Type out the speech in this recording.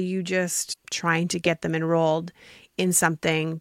you just trying to get them enrolled in something